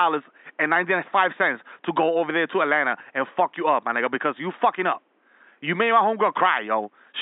dollars and ninety five cents to go over there to Atlanta and fuck you up, my nigga, because you fucking up. You made my homegirl cry, yo. She